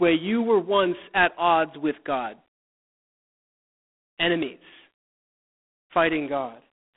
way You were once at odds with God, enemies, fighting God.